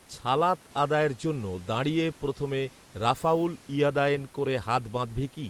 ছালাত আদায়ের জন্য দাঁড়িয়ে প্রথমে রাফঊল ইয়াদায়েন করে হাত বাঁধবে কি